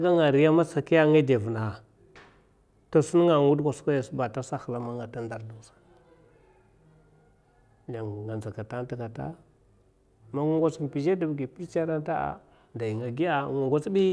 ganga ari a matsika ya anga de vin ate sun nga wudai kwasak waiya saba tasa hala manga ta ndar dawsa kilang nga nza katkata. Nga ngats in pizha dibgi pirtsa rata dai nga giya’a ar wabi.